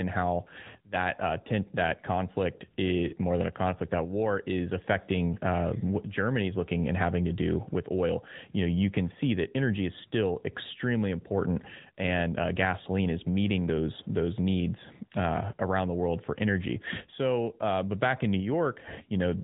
and how that uh, tent, that conflict is more than a conflict. That war is affecting uh, what Germany's looking and having to do with oil. You know, you can see that energy is still extremely important, and uh, gasoline is meeting those those needs uh, around the world for energy. So, uh, but back in New York, you know,